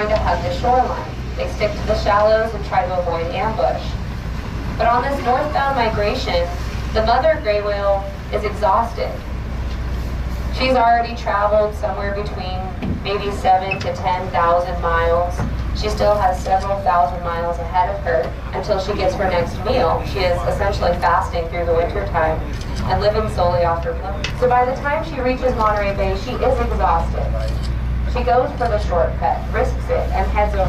to hug the shoreline. They stick to the shallows and try to avoid ambush. But on this northbound migration, the mother gray whale is exhausted. She's already traveled somewhere between maybe seven to 10,000 miles. She still has several thousand miles ahead of her until she gets her next meal. She is essentially fasting through the winter time and living solely off her blubber. So by the time she reaches Monterey Bay, she is exhausted. She goes for the shortcut, risks it, and heads over